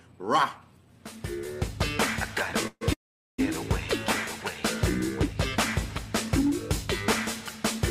Rah! I gotta get away.